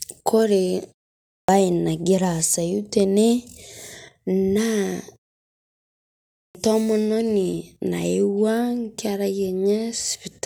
Kore mbai nagira aasayu tene naa ntomononi nayeua nkerai enye